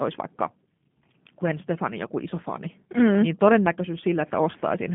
olisi vaikka Gwen Stefani joku iso fani, mm. niin todennäköisyys sillä, että ostaisin